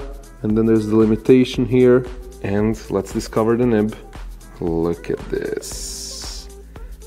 and then there's the limitation here. And let's discover the nib. Look at this.